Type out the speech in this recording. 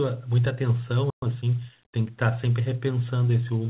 muita atenção, assim, tem que estar sempre repensando esse uso